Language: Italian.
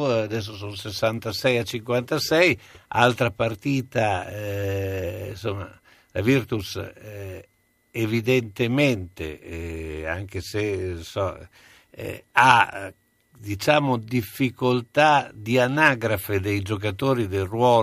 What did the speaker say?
adesso sono 66 a 56, altra partita, eh, insomma la Virtus eh, evidentemente, eh, anche se so, eh, ha diciamo, difficoltà di anagrafe dei giocatori del ruolo